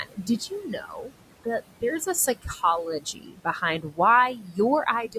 did you know that there's a psychology behind why your ideal